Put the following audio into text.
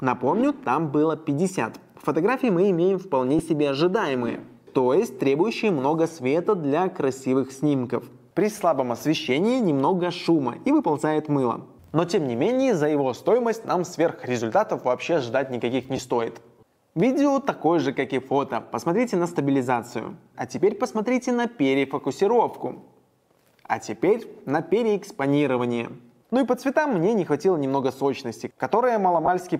Напомню, там было 50. Фотографии мы имеем вполне себе ожидаемые, то есть требующие много света для красивых снимков. При слабом освещении немного шума и выползает мыло. Но тем не менее, за его стоимость нам сверх результатов вообще ждать никаких не стоит. Видео такое же, как и фото. Посмотрите на стабилизацию. А теперь посмотрите на перефокусировку. А теперь на переэкспонирование. Ну и по цветам мне не хватило немного сочности, которая маломальски